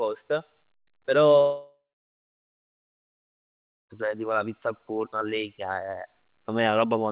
però Ceh tipo la pizza al forno a legna è, p' me è 'na roba